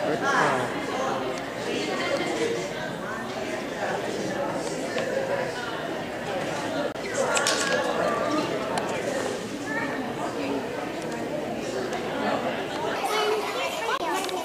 I